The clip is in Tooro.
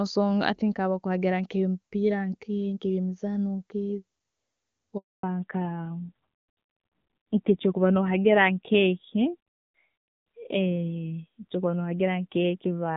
Hati nka bakuhagira emibiira nkegyo, nke byemizano nkebyo nke kyokuba no hagira nkekyo nke kyokuba no hagira nkekyo